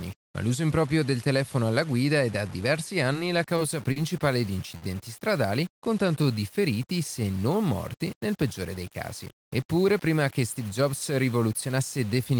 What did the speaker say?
Ma l'uso improprio del telefono alla guida è da diversi anni la causa principale di incidenti stradali, con tanto di feriti se non morti nel peggiore dei casi. Eppure, prima che Steve Jobs rivoluzionasse